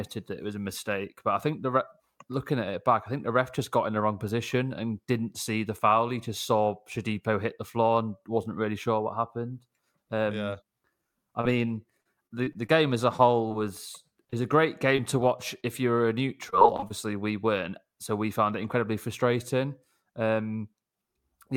admitted that it was a mistake. But I think the looking at it back, I think the ref just got in the wrong position and didn't see the foul. He just saw Shodipo hit the floor and wasn't really sure what happened. Um, yeah, I mean the the game as a whole was is a great game to watch if you're a neutral. Obviously, we weren't, so we found it incredibly frustrating. Um,